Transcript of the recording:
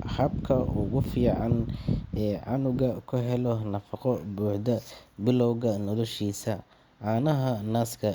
habka ugu fiican ee cunuga ku helo nafaqo buuxda bilowga noloshiisa. Caanaha naaska